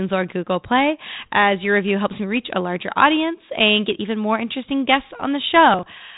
or Google Play, as your review helps me reach a larger audience and get even more interesting guests on the show.